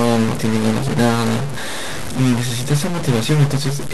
mal, no tiene ganas de nada y necesita esa motivación. Entonces, él